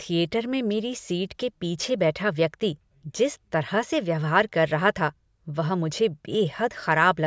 theatre में मेरी seat के पीछे बैठा व्यक्ति जिस तरह से व्यवहार कर रहा था, वह मुझे बेहद ख़राब